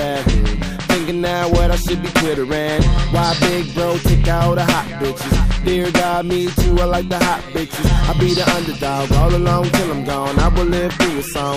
back twittering now what I should be twittering. Why big bro take out the hot bitches? Dear God, me too, I like the hot bitches. I be the underdog all along till I'm gone. I will live through a song,